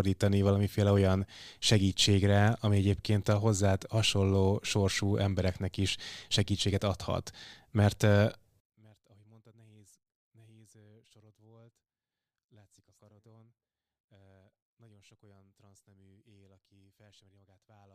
fordítani valamiféle olyan segítségre, ami egyébként a hozzád hasonló sorsú embereknek is segítséget adhat. Mert, mert ahogy mondtad, nehéz, nehéz sorod volt, látszik a karodon, nagyon sok olyan transznemű él, aki fel sem magát